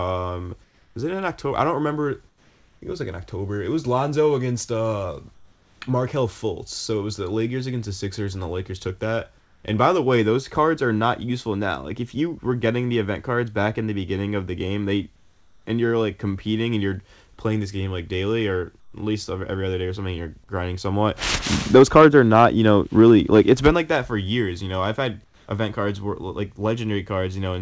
um was it in October I don't remember I think it was like in October it was Lonzo against uh Markelle Fultz so it was the Lakers against the Sixers and the Lakers took that and by the way those cards are not useful now like if you were getting the event cards back in the beginning of the game they and you're like competing and you're playing this game like daily or at least every other day or something you're grinding somewhat those cards are not you know really like it's been like that for years you know i've had event cards were like legendary cards you know